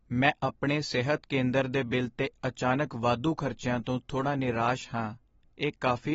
ਮੈਂ ਆਪਣੇ ਸਿਹਤ ਕੇਂਦਰ ਦੇ ਬਿੱਲ 'ਤੇ ਅਚਾਨਕ ਵਾਧੂ ਖ਼ਰਚਿਆਂ ਤੋਂ ਥੋੜ੍ਹਾ ਨਿਰਾਸ਼ ਹਾਂ, ਇਹ ਕਾਫ਼ੀ